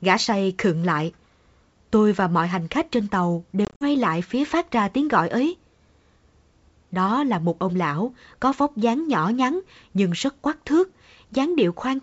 Gã say khựng lại. Tôi và mọi hành khách trên tàu đều quay lại phía phát ra tiếng gọi ấy. Đó là một ông lão có vóc dáng nhỏ nhắn nhưng rất quắc thước, dáng điệu khoan